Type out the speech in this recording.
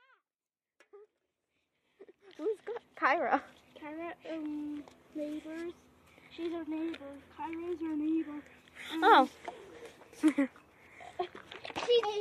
Who's got Kyra? Kyra, um, neighbors. She's our neighbor. Kyra's our neighbor. Um, oh. She's over